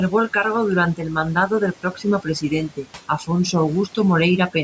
el cargo durante el mandado del próximo presidente, Afonso Augusto Moreira